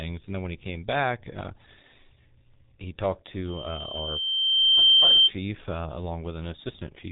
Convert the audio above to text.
things. And then when he came back, uh, he talked to uh, our fire chief along with an assistant chief,